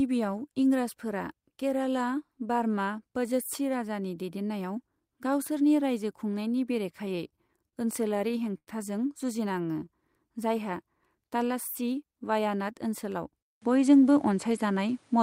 गिबिआव, इंराजफोरा केराला बार्मा पझस्सी राजानि दैदेनायाव गावसोरनि रायजो खुंनायनि बेरेखायै ओनसोलारि हेंथाजों जुजिनाङो, जायहा थालास्सी वायानाड ओनसोलाव बयजोंबो अनसायजानाय मदद दङमोन।